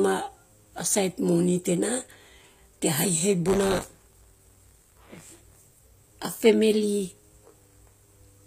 a said moni tena tea haihai bona family.